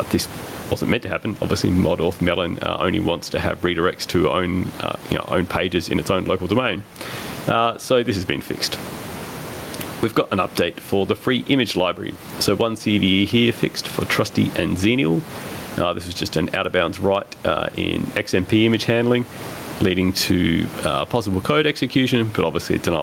this wasn't meant to happen. Obviously, mod_auth_mellon uh, only wants to have redirects to own uh, you know own pages in its own local domain. Uh, so this has been fixed. We've got an update for the free image library. So one CVE here fixed for Trusty and Xenial. Uh, this was just an out of bounds write uh, in XMP image handling, leading to uh, possible code execution, but obviously denial